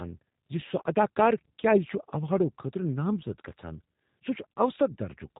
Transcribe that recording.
زسُہ اداکار کیٛاز چھ ایوارڈو خٲطرٕ نامزد گژھان۔ سہ چھ اوسط درجُک۔